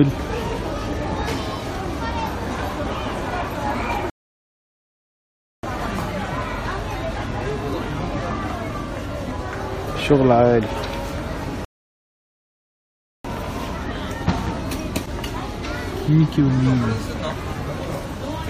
شغل عالي ميكي وميمي